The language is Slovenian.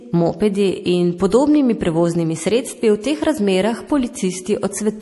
mopedi in podobnimi prevoznimi sredstvi v teh razmerah policisti